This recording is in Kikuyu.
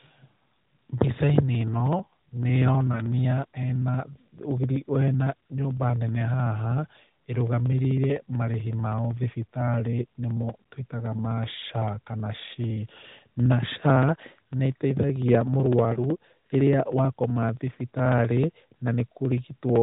Mbica-inĩ ĩno, nĩ ĩronania hena ũgĩthi hena nyũmba nene haha, ĩrũgamĩrĩire marĩhi ma ũthibitarĩ, nĩmo tũĩtaga ma SHA kana SHI. Na SHA, nĩ ĩteithagia mũrũaru, rĩrĩa wakoma thibitarĩ, na nĩkũrigitwo